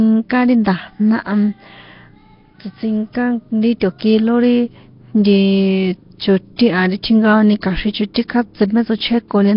ri nda̱jna a tsoṭsinka ri tꞌo̱ kilo ri nti chotín a ri tjinkaoni kja̱xin chotín kjátse mé tsochékoni